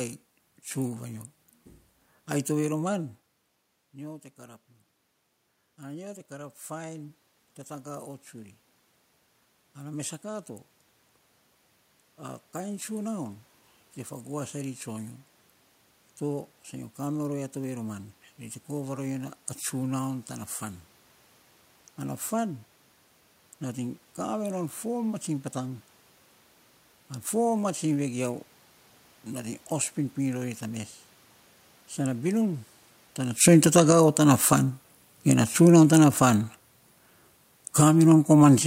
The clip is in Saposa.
ai to vei roman nyo te karap vio, a vio te karap fain tatagaa ott tsuri, ana mes sa ka to a kainy tsunaun te fa guas ari tsonyo, to sa nyo kami rou ya tovei roman, ri nating kovaronyo na tsunaun tana fan ana fan nating kaminon fo mamatsiny patag ana fo mamatsiny vegiau nating os pinpin rori ta mes, sa na binun tana tsoiny tataga ott tana fan, ge na tsunaun tana fan, ka minon koman